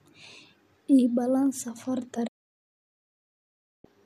ii ballan safar tareen